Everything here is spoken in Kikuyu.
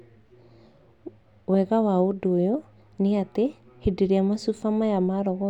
Wega wa ũndũ ũyũ, nĩ atĩ, hĩndĩ ĩrĩa macuba maya marogotwo,